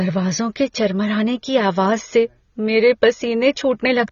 दरवाज़ों के चरमराने की आवाज़ से मेरे पसीने छूटने लगते